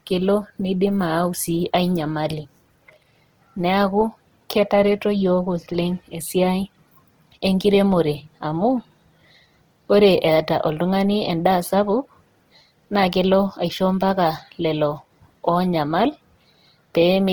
kelo neidim aau sii ai nyamali. Neaku ketareto iyiok oleng' esiai enkiremore amu ore eeta oltung'ani endaa sapuk naakelo aisho mpaka lelo oonyamal peemeitoki